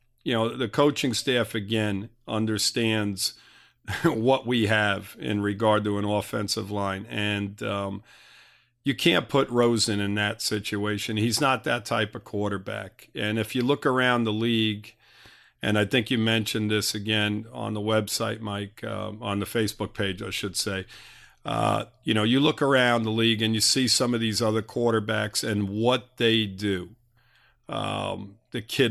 you know the coaching staff again understands what we have in regard to an offensive line and um, you can't put Rosen in that situation. He's not that type of quarterback. And if you look around the league, and I think you mentioned this again on the website, Mike, um, on the Facebook page, I should say uh, you know, you look around the league and you see some of these other quarterbacks and what they do. Um, the kid